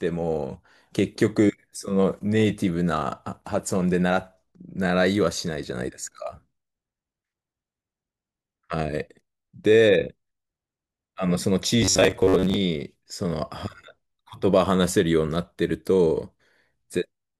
ても、結局、そのネイティブなあ発音で習習いはしないじゃないですか。はい。で、あの、その小さい頃に、その、は言葉話せるようになってると、ぜ、